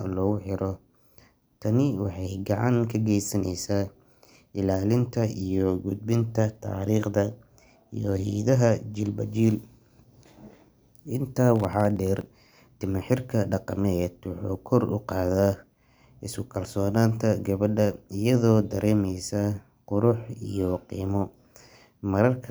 loogu xiro. Tani waxay gacan ka geysaneysaa ilaalinta iyo gudbinta taariikhda iyo hiddaha jiilba jiil. Intaa waxaa dheer, timo xirka dhaqameed wuxuu kor u qaadaa isku kalsoonaanta gabadha, iyadoo dareemaysa qurux iyo qiimo. Mararka